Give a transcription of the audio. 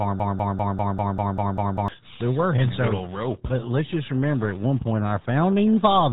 There were and so, rope. But let's just remember, at one point, our founding